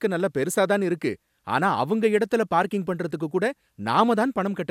நல்லா பெருசா தான் இருக்கு, ஆனா அவங்க இடத்துல பார்க்கிங் பண்றதுக்கு கூட நாம் தான் பணம் கட்ட